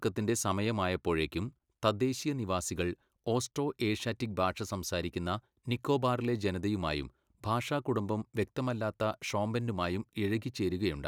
സമ്പർക്കത്തിന്റെ സമയമായപ്പോഴേക്കും തദ്ദേശീയ നിവാസികൾ ഓസ്ട്രോ ഏഷ്യാറ്റിക് ഭാഷ സംസാരിക്കുന്ന നിക്കോബാറിലെ ജനതയുമായും ഭാഷാകുടുംബം വ്യക്തമല്ലാത്ത ഷോമ്പെന്നുമായും ഇഴുകിച്ചേരുകയുണ്ടായി.